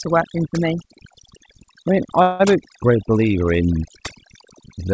to work in for me. I mean, I'm a great believer in that